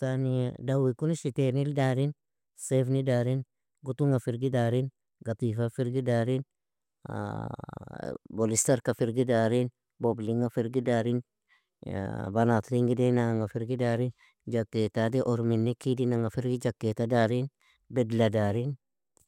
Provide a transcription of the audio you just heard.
Fustani dawikuni, shitenil darin, saifni darin, gutunga firgi darin, gatifa firgi darin, bolistarka firgi darin, boblinga firgi darin, banatlinga idenanga firgi darin, jaketati orminni kidinanga firgi jaketa darin, bedla darin.